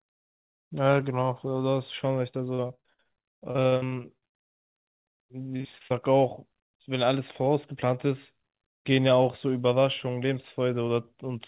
Ja, genau, so, das ist schon echt. Also, ähm, Ich sag auch, wenn alles vorausgeplant ist, gehen ja auch so Überraschungen, Lebensfreude oder und